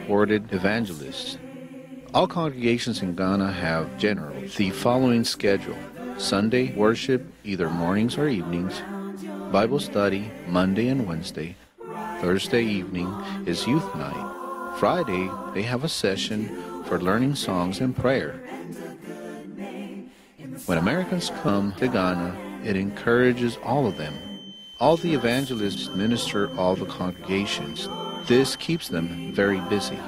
supported evangelists. All congregations in Ghana have generally the following schedule Sunday worship, either mornings or evenings, Bible study, Monday and Wednesday, Thursday evening is youth night. Friday, they have a session for learning songs and prayer. When Americans come to Ghana, it encourages all of them. All the evangelists minister all the congregations. This keeps them very busy.